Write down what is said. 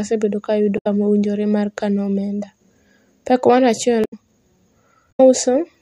asebedo kamowinjore mar kano omenda. Pek mar achiel, auso